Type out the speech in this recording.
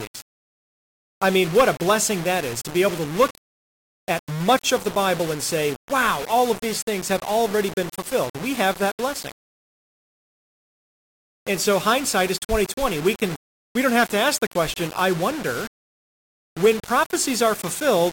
I mean, what a blessing that is to be able to look at much of the Bible and say, wow, all of these things have already been fulfilled. We have that blessing. And so hindsight is 2020. We can we don't have to ask the question, I wonder, when prophecies are fulfilled,